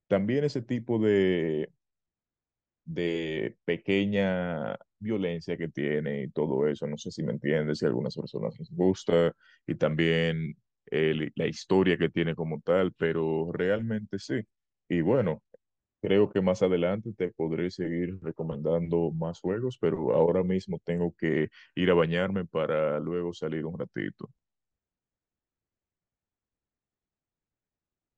también ese tipo de de pequeña violencia que tiene y todo eso. No sé si me entiendes, si a algunas personas les gusta y también el- la historia que tiene como tal, pero realmente sí. Y bueno, creo que más adelante te podré seguir recomendando más juegos, pero ahora mismo tengo que ir a bañarme para luego salir un ratito.